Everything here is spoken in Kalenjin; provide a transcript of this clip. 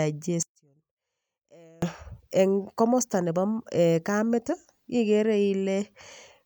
digestion eng komosta nepo kamet ikere ile